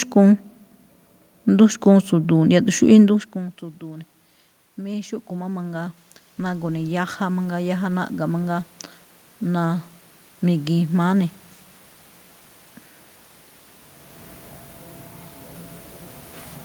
ndúxkuun, ndúxkuun tsu̱du̱u̱ yaꞌduun xúꞌwí ndúxkuun tsu̱du̱u̱ ne̱. Mí xúꞌkho̱ má mangaa, nago̱ ne̱ yaja mangaa, jaya naꞌga̱ mangaa, naa- mi̱gi̱i̱n jma̱á ne̱.